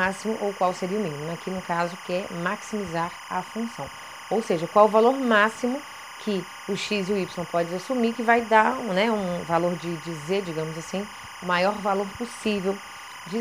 máximo ou qual seria o mínimo. Aqui né? no caso que é maximizar a função, ou seja, qual o valor máximo que o x e o y pode assumir que vai dar né, um valor de, de z, digamos assim, o maior valor possível de